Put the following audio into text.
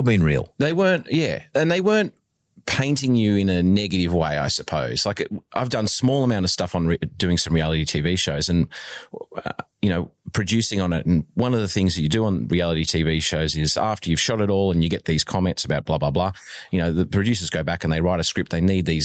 being real. They weren't, yeah, and they weren't painting you in a negative way, I suppose. Like it, I've done small amount of stuff on re- doing some reality TV shows and, uh, you know, producing on it. And one of the things that you do on reality TV shows is after you've shot it all and you get these comments about blah, blah, blah, you know, the producers go back and they write a script. They need these